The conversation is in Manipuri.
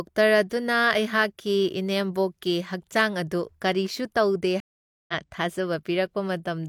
ꯗꯣꯛꯇꯔ ꯑꯗꯨꯅ ꯑꯩꯍꯥꯛꯀꯤ ꯏꯅꯦꯝꯕꯣꯛꯀꯤ ꯍꯛꯆꯥꯡ ꯑꯗꯨ ꯀꯔꯤꯁꯨ ꯇꯧꯗꯦ ꯊꯥꯖꯕ ꯄꯤꯔꯛꯄ ꯃꯇꯝꯗ